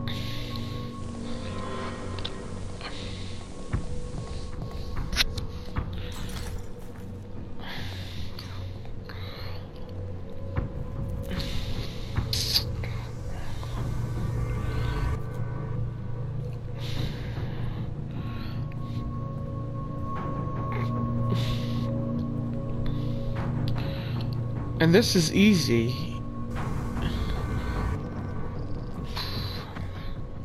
this is easy.